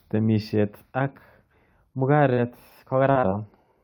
Temishet ak mugaret kokararan